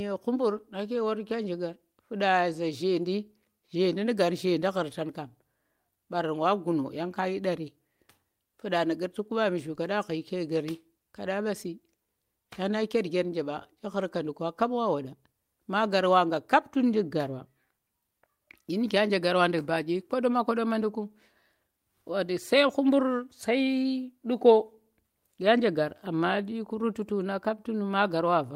huɓur nake war kew hdu̱k gar nu̱ gzhiɗe, gzhide nu̱ gar bai hurtan kam yan kayi ƙari, nu̱ kurɗiku ɓaron zhu kaɗa shi kelgiri ka ɗa ɓasu̱ yanna kelgir njeɓa kap wa waɗa ma gar waga kap tun njek garɓa inige a nje gar wa ndu̱k ba i kaɗomma kaɗomma ku wa du̱u̱k sai huɓum sai du̱ko ke nje gar amma iku ritutu kap magar wava